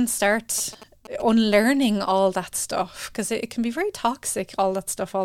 start unlearning all that stuff? Because it, it can be very toxic, all that stuff all